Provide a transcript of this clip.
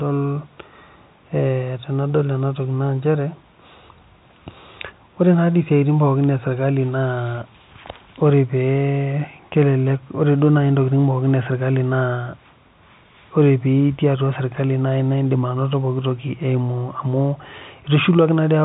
ena toki naa ore esiatin pookin sirkali naa ore pee etii atua sirkali naa etum amu etishiluaki naa apa